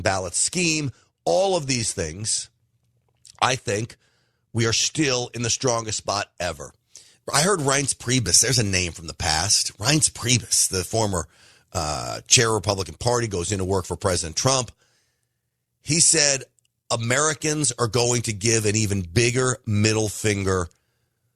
ballot scheme. All of these things, I think we are still in the strongest spot ever. I heard Reince Priebus, there's a name from the past, Reince Priebus, the former uh, chair Republican Party, goes into work for President Trump. He said Americans are going to give an even bigger middle finger